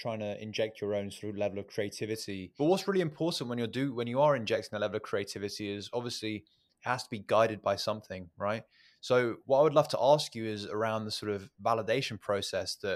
trying to inject your own sort of level of creativity. But what's really important when you are do when you are injecting a level of creativity is obviously it has to be guided by something, right? So what I would love to ask you is around the sort of validation process that